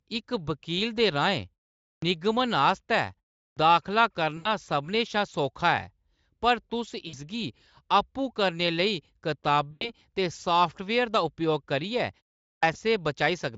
इक वक़ील दे राहें निगमन आस्तै दाखला करना सभनें शा सौखा ऐ, पर तुस इसगी आपूं करने लेई कताबें ते साफ्टवेयर दा उपयोग करियै पैसे बचाई सकदे